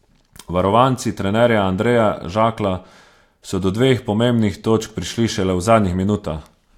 Varovanci trenerja Andreja Žaklja so do dveh pomembnih točk prišli šele v zadnjih minutah.